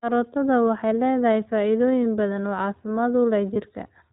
Karootada waxay leedahay faa'iidooyin badan oo caafimaad u leh jidhka.